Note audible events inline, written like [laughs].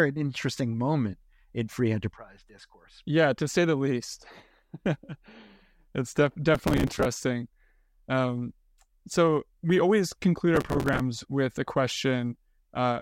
at an interesting moment in free enterprise discourse. Yeah, to say the least. [laughs] it's def- definitely interesting. Um, so we always conclude our programs with a question uh,